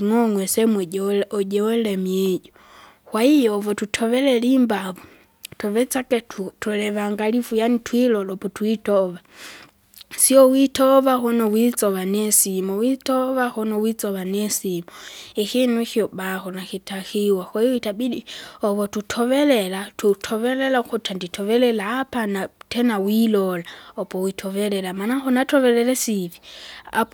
ning'ong'o isehemu jora ujoremie ijo. Kwahiyo uvototoverela imbavu tuvesage tu- tulivangalifu yaani twilole uputwitova. Sio witova kuno witsova witsova nisimu, witova kuno witsova nisimu, ikinu ikyo baho nakitakiwa, kwahiyo itabidi, ovotutoverela tutoverela ukuta nditoverere apa na tena wilola, upo witoverera manake unatovereres ivi, apo